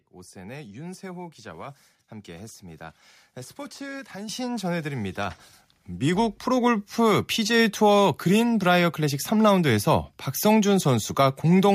오센의 윤세호 기자와 함께 했습니다. 스포츠 단신 전해드립니다. 미국 프로골프 PJ 투어 그린 브라이어 클래식 3라운드에서 박성준 선수가 공동